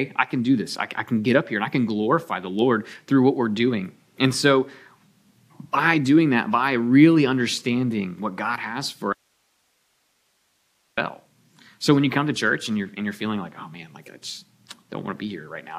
I can do this. I, I can get up here and I can glorify the Lord through what we're doing. And so, by doing that, by really understanding what God has for well. So when you come to church and you're and you're feeling like, oh man, like I just don't want to be here right now.